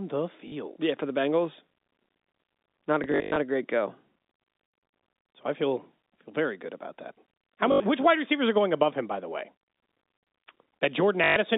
the field. Yeah, for the Bengals. Not a great not a great go. So I feel feel very good about that. How many, which wide receivers are going above him by the way? That Jordan Addison